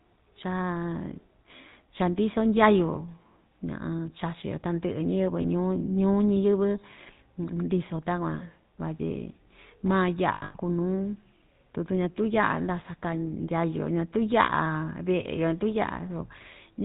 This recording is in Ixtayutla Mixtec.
cha cha‑ndiso ndyayu chachi‑yo tandɨ'ɨ ñɨvɨ ñuu ñuu ñiyɨ́vɨ ndiso takuan vatyi maa ya'a kuu nuu tutu ñatuu ya'a ndasa kaa ndyayu‑yo ñatuu ya'a ve'e‑yo ntu ya'a su